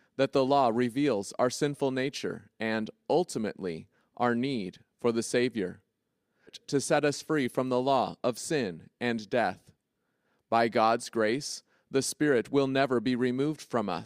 that the law reveals our sinful nature and, ultimately, our need for the Savior. to set us free from the law of sin and death. By God's grace, the Spirit will never be removed from